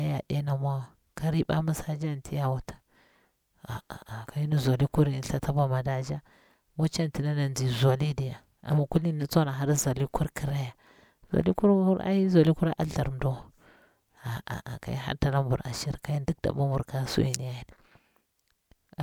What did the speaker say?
yaru ya dɛna mwa wa, ka riba mi swa tcha antiya wu ta, a a ka yin zolikur ngini thata mari, kuci ngina nzi zoh diya, amma kulini tsu ɗana hora zoli kur kira ya, zoli kur ai zoli kure tharre mdi wa a a ka hyel harta labur ashir, ka hyel dik dabwabur ka sunngini yoni, an